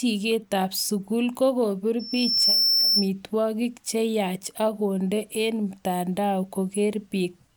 jiket ap sukul kokopir pichait amitwangik chenyaach akondee en mtandao koker pik